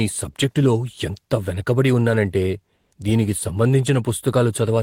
ఈ సబ్జెక్టులో ఎంత వెనుకబడి ఉన్నానంటే, దీనికి సంబంధించిన పుస్తకాలు